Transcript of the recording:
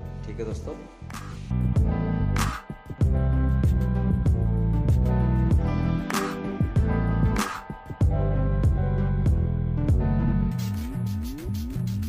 ठीक है दोस्तों